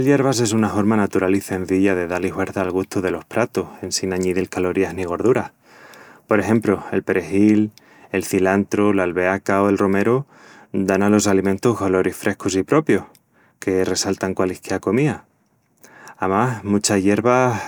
yervas es una horma natural i cenzilla de da-li huerça al gustu delos pratus en sin añidil calorías ni gorduras. Por exempru, el perejil, el cilantru, l'albeaca o el romeru dan alos alimentus goloris frescus i propius, que resaltan qualisquiá comía. Amás, muchas yervas